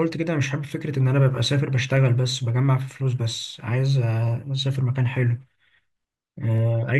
قلت كده مش حابب فكرة إن أنا ببقى سافر بشتغل بس بجمع في فلوس بس عايز آه، أسافر مكان حلو آه، أعيش